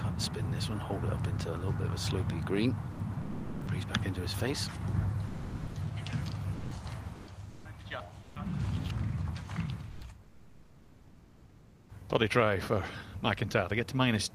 cut, spin this one, hold it up into a little bit of a slopey green. Breeze back into his face. Birdie try for MacIntyre. They get to minus